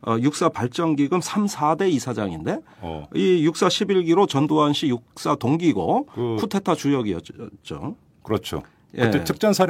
어, 육사 발전기금 3, 4대 이사장인데 어. 이 육사 11기로 전두환 씨 육사 동기고 그... 쿠데타 주역이었죠. 그렇죠. 예. 그때 특전사령관인가